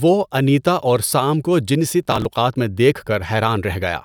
وہ انیتا اور سام کو جنسی تعلقات میں دیکھ کر حیران رہ گیا۔